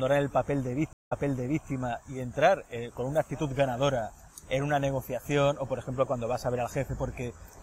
abandonar el papel de víctima y entrar eh, con una actitud ganadora en una negociación o, por ejemplo, cuando vas a ver al jefe porque